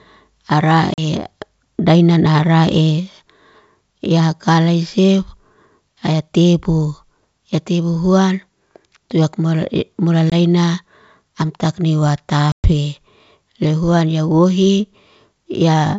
Ara e dainan arae, ya hakalai seu, ya tebu. Ya tebu huan tuak mola e molalaina am takni watafe. Lehuan ya huwohi, ya